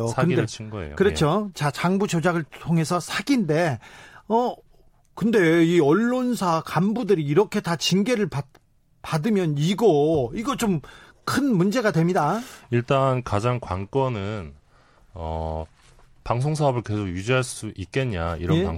사기를 근데, 친 거예요. 그렇죠. 예. 자, 장부 조작을 통해서 사기인데 어 근데 이 언론사 간부들이 이렇게 다 징계를 받, 받으면 이거 이거 좀 큰 문제가 됩니다. 일단 가장 관건은 어 방송 사업을 계속 유지할 수 있겠냐 이런 예?